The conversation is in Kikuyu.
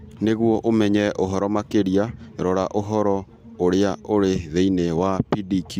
Nĩguo ũmenye ũhoro makĩria, rora ũhoro ũrĩa ũrĩ thĩinĩ wa PDQ